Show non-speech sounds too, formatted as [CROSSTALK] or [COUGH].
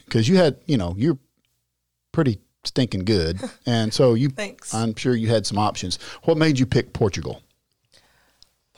Because you had, you know, you're pretty stinking good. [LAUGHS] And so you, Thanks. I'm sure you had some options. What made you pick Portugal?